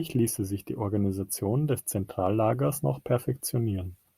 ließe sich die Organisation des Zentrallagers noch perfektionieren.